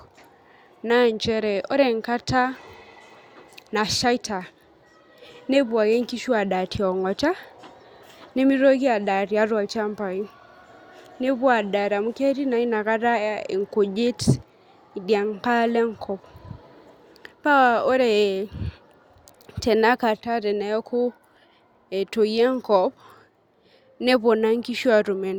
naa nchere ore enkata nashaita nepuo ake nkishu adaa tiongota nimitoki adaa tiatua ilchambai , nepuo adari amu ketii naa inakata inkujit idia nkae shoto enkop ,kaa ore tenakata teneaku etoyio enkop nepuo naa nkishu atum endaa